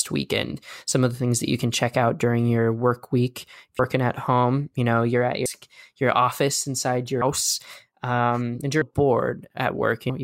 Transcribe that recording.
weekend? Some of the things that you can check out during your work week. If working at home, you know, you're at your desk, your office inside your house, um, and you're bored at work, you